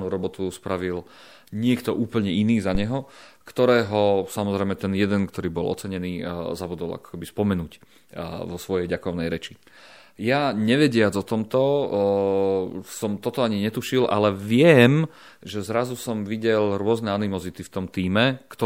robotu spravil niekto úplne iný za neho, ktorého samozrejme ten jeden, ktorý bol ocenený, eh, zabudol akoby spomenúť eh, vo svojej ďakovnej reči. Ja nevediac o tomto, eh, som toto ani netušil, ale viem, že zrazu som videl rôzne animozity v tom týme, ktoré